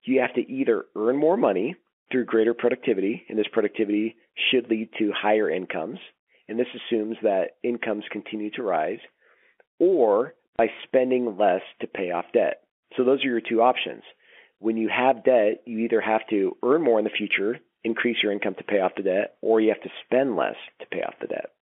you have to either earn more money through greater productivity, and this productivity should lead to higher incomes. And this assumes that incomes continue to rise, or by spending less to pay off debt. So those are your two options. When you have debt, you either have to earn more in the future, increase your income to pay off the debt, or you have to spend less to pay off the debt.